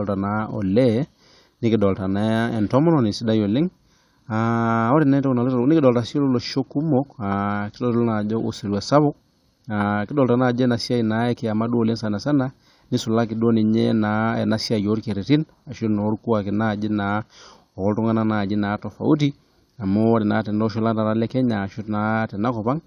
naa olee, nikidolita naa entomononi sidai oleng'. Aah wore naa entoki naloito, nikidolita sii olosho kumok, kitodolu naa ajo osirua sapuk, kidolita naa ajo enasiai ekiama duo oleng' sanisana, nisulaki duo ninye naa enasiai orkerrerin ashu orkuaki naaji naa oltunganak naji naa tofauti. Amu wore naa teleosho lang taata lekenya arashu naa tenakop ang'.